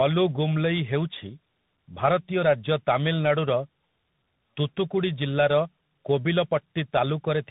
କଲୁଗୁମଲୈ ହେଉଛି ଭାରତୀୟ ରାଜ୍ୟ ତାମିଲନାଡ଼ୁର ତୂତୁକୁଡ଼ି ଜିଲ୍ଲାର କୋବିଲପଟ୍ଟୀ ତାଲୁକରେ